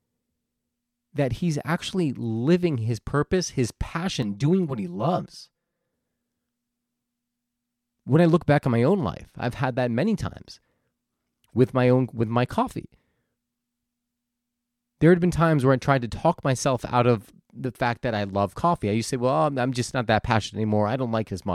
that he's actually living his purpose, his passion, doing what he loves. When I look back on my own life, I've had that many times with my own with my coffee. There had been times where I tried to talk myself out of the fact that I love coffee. I used to say, "Well, I'm just not that passionate anymore. I don't like as